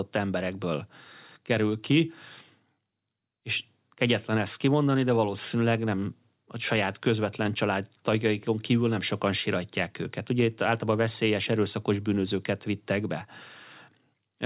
emberekből kerül ki, és kegyetlen ezt kimondani, de valószínűleg nem a saját közvetlen család tagjaikon kívül nem sokan siratják őket. Ugye itt általában veszélyes, erőszakos bűnözőket vittek be.